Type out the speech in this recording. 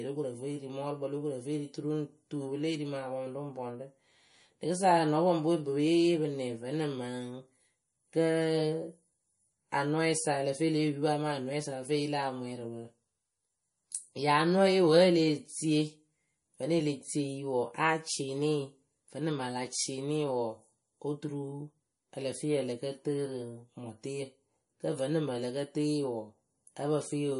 lóo koru e ri mɔɔrʊkpǝ, lóo koru ǝ fɨ e ri tu ru ŋ tu pɨ lée ri mɨŋ apɔŋ rɨ ŋ pɔŋ rɨ. Rɨkɨsa anɔpɔŋpɨwe bɨ yée yee pɨ nɛ, vǝ́nɨŋ mɨŋ kǝ́ anɔɛsa ǝ lǝ fɨ e le yee yupǝ amaa anɔyɨsa ǝ fɨ e yeli apɔŋmwɛɛrɨpǝ wǝ. Ŋyɨ anɔye wǝ́ e leh tie. Vǝ́nɨŋ e le tie yɨ wɔɔ, áa cɩɩnɩɩ vǝ́nɨŋ mɨŋ a la cɩɩnɩɩ wɔɔ, oturu, Ǝ lǝ fɨ yɨ ǝ lǝ kǝ tɨɨ rɨ mɔteyǝ. Kǝ́ vǝ́nɨŋ mɨŋ ǝ lǝ kǝ tɨɨ yɨ wɔɔ ǝ́ǝ pǝ fɨ yɨ